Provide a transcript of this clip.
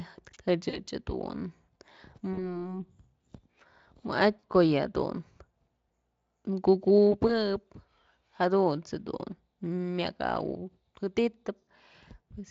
juë ëch jadun wa'atyë ko'o yë dun kukukëp jadunt's jedun myak awëdytëp pues